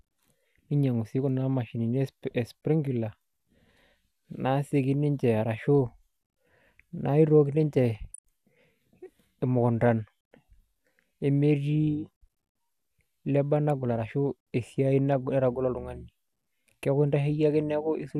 ninyiang'u sii kuna mashinini e sprinkler naasioki ninche arashu naitook ninche imukuntan nemetii lobour nagol arashu esiai naitagol oltung'ani keeku intasheiki ake